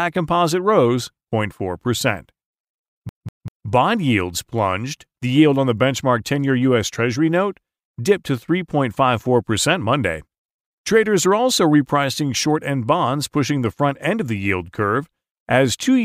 Composite rose 0.4%. Bond yields plunged. The yield on the benchmark 10-year US Treasury note dipped to 3.54% Monday Traders are also repricing short end bonds pushing the front end of the yield curve as two